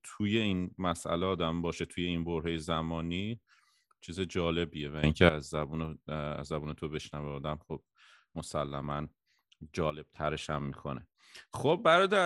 توی این مسئله آدم باشه توی این برهه زمانی چیز جالبیه و اینکه از زبون از زبون تو بشنوه آدم خب مسلما جالب ترش هم میکنه خب برادر